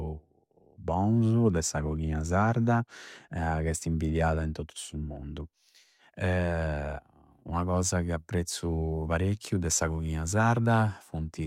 bousu, de sa coghina sarda, ca esti invidiada in tottu su mundu. Ua cosa ca apprezzu parecchiu de sa coghina sarda fusntis